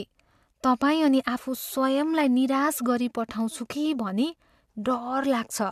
तपाईँ अनि आफू स्वयंलाई निराश गरिपठाउँछु कि भनी डर लाग्छ।